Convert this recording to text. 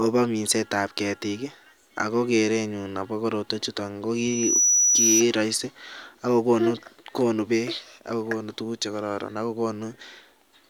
akobo minsetab ketik ak ko kerenyun akobo korotwechuton ko kiroisi ak kokonu beek ak kokonu tukuk chekororon ak kokonu